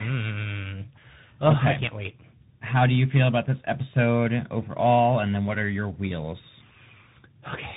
mm. oh okay. i can't wait how do you feel about this episode overall and then what are your wheels okay